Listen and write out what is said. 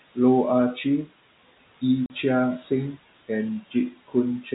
Loh Ah Chee Yee Chia Hsing and Jit Koon